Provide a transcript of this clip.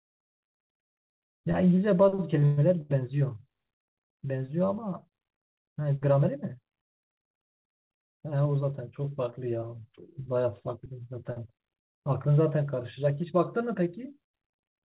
Ya İngilizce bazı kelimeler benziyor. Benziyor ama ha, grameri mi? Ha, o zaten çok farklı ya. Bayağı farklı zaten. Aklın zaten karışacak. Hiç baktın mı peki?